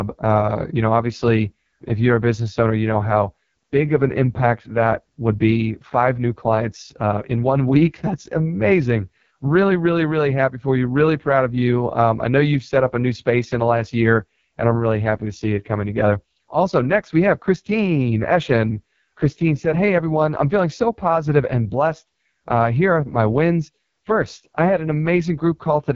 Uh, you know, obviously, if you're a business owner, you know how big of an impact that would be. Five new clients uh, in one week. That's amazing really, really, really happy for you. Really proud of you. Um, I know you've set up a new space in the last year, and I'm really happy to see it coming together. Also, next we have Christine Eschen. Christine said, Hey, everyone, I'm feeling so positive and blessed. Uh, here are my wins. First, I had an amazing group call